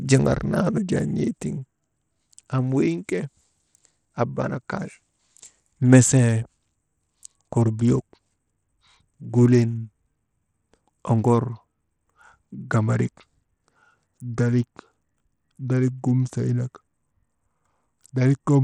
jaŋar naanu jaa n̰ee tiŋ, am weyiŋ ke abaanak kay, mesee, korbuyok, gulen, oŋor gambarik dalik, dalik gumsayak dalik